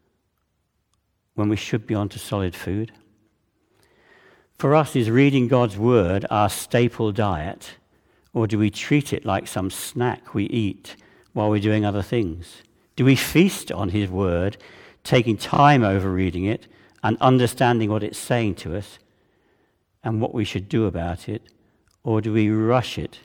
when we should be onto solid food? For us, is reading God's word our staple diet, or do we treat it like some snack we eat while we're doing other things? Do we feast on his word, taking time over reading it and understanding what it's saying to us and what we should do about it, or do we rush it?